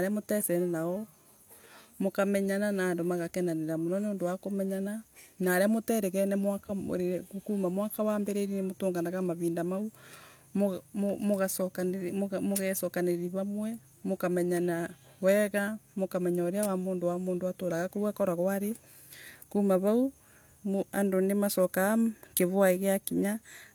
aria mutecene nao, mukamenyana na andu magakena muno nondu wa kumenyana, na aria muterigene kuuma mwaka wambirire. nimatungananga mavindu mau. Muga mugacokaririria vamwe, mukamenyana wega, mukamenya uria wa mundu wa mundu aturaga kuu akaragwa arii. Kuuma vau andu nimacokaga kivwaii giakinya